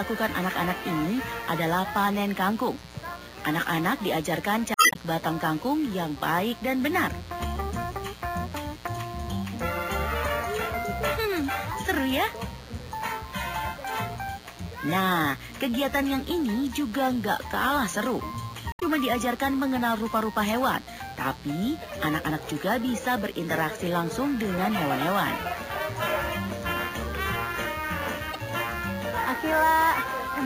dilakukan anak-anak ini adalah panen kangkung. Anak-anak diajarkan cara batang kangkung yang baik dan benar. Hmm, seru ya? Nah, kegiatan yang ini juga nggak kalah seru cuma diajarkan mengenal rupa-rupa hewan, tapi anak-anak juga bisa berinteraksi langsung dengan hewan-hewan. Akila,